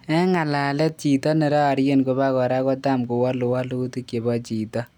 Eng ngalalet jito nararien ko pakora kotam kowalu walutik chepo jito.